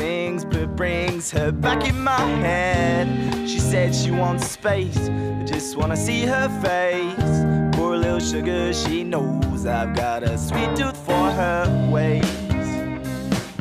sings, but brings her back in my head said she wants space. I just wanna see her face. Poor little sugar, she knows I've got a sweet tooth for her ways.